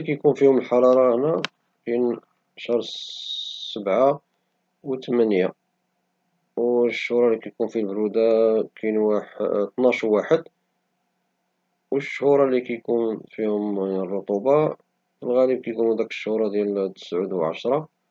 كيكون فيهم الحرارة شهر سبعة وتمانية والشهور لي كيكون فيهم البرودة كاين طناش وواحد والشهور لي كيكون فيهم الرطوبة في الغالب كيكونو ديك الشهور تسعود وعشرة